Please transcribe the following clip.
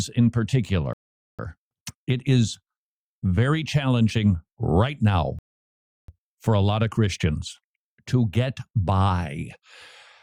in particular. It is very challenging right now for a lot of Christians to get by.